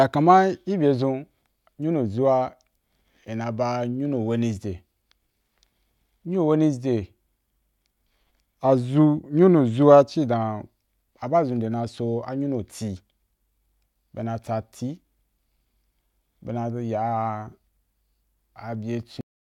ka ma i bya zun nyunu zuaì na ba nyunu zu a ci dan a ba zinde na so a nyunu ti, be na tsa ti be na ya a bya twen